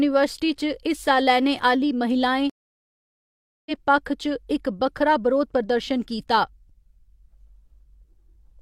University च हिस्सा लैने आह्‌ली महिलाएं पक्ख च इक बक्खरा बरोध प्रदर्शन कीता।